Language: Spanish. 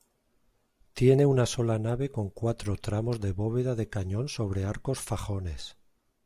Tiene una sola nave con cuatro tramos de bóveda de cañón sobre arcos fajones.